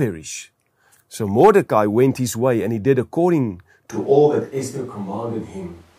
perish. So Mordecai went his way and he did according to all that Esther commanded him.